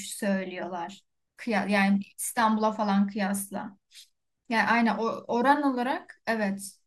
söylüyorlar. Kıya yani İstanbul'a falan kıyasla. Yani aynen o- oran olarak evet.